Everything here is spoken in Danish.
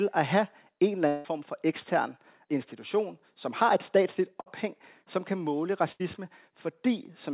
at have en eller form for ekstern institution, som har et statsligt ophæng, som kan måle racisme, fordi, som